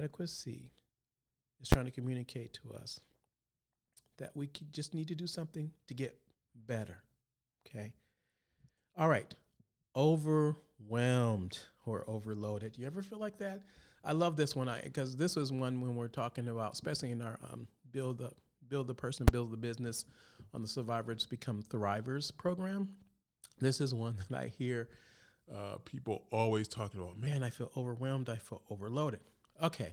Inadequacy is trying to communicate to us that we just need to do something to get better. Okay. All right. Overwhelmed or overloaded. Do You ever feel like that? I love this one I because this was one when we're talking about, especially in our um, build the build the person, build the business on the Survivors Become Thrivers program. This is one that I hear uh, people always talking about. Man, I feel overwhelmed. I feel overloaded. Okay,